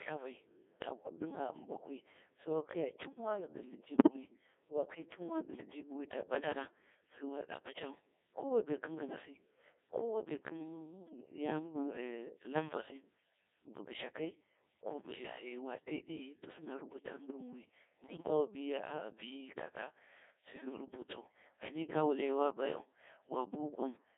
lthavai ta kurɗin a U’m baƙwi, sai wa khiya cinwani ɗi Lijibuwi wa kyi cinwani ɗi Lijibuwi ta ɓandana, Sai waɗa Puc’au, kowai be khin nginsi, kowai be khin yam be Lambasi, bu gyishakai ko bu ʒhahiyai, wa t’ai ɗi’i ɗusuna rubuta nginwi, mun ba wu biyiya a’a ghi biyi kaʒa sai yu rubutau, ghani ga wu layi, wa bayau, wa bu gwan